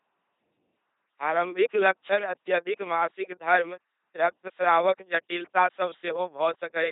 आरम्भिक लक्षण अत्यधिक मासिक धर्म रक्तस्रावक जटिलता सभ सेहो भऽ सकैत